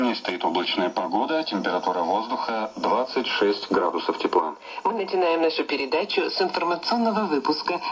стоит облачная погода. Температура воздуха 26 градусов тепла. Мы начинаем нашу передачу с информационного выпуска,